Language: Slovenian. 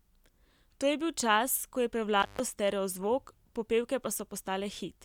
To je bil čas, ko je prevladal stereozvok, popevke pa so postale hit.